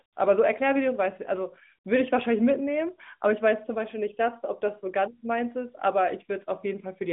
Aber so Erklärvideos weiß ich, also würde ich wahrscheinlich mitnehmen, aber ich weiß zum Beispiel nicht das, ob das so ganz meins ist, aber ich würde es auf jeden Fall für die